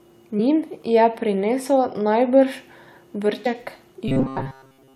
Njim je prinesel najbrž vrček juhe.